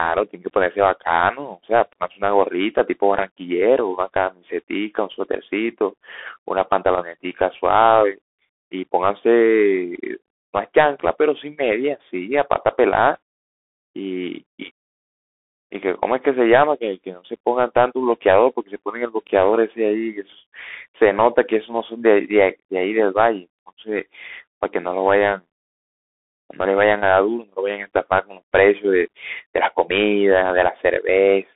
claro, tienen que ponerse bacano, o sea, pónganse una gorrita tipo barranquillero, una camisetica, un suétercito, una pantalonetica suave y pónganse unas chanclas, pero sin medias, sí, a pata pelada y, y, y que, ¿cómo es que se llama? Que, que no se pongan tanto bloqueador, porque se ponen el bloqueador ese ahí, que eso- se nota que esos no son de, de, de ahí del valle, entonces, para que no lo vayan no le vayan a dar duro, no lo vayan a estafar con los precios de, de las comidas, de la cerveza,